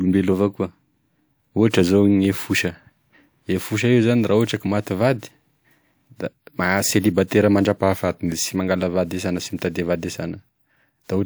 gn'olombelo evakoa, ohatra zao gne fosa,e fosa io zany raha ohatra ka maty vady da ma- selibatera mandrapahafatiny izy sy mangala vady esana, sy mitadia vady esana, da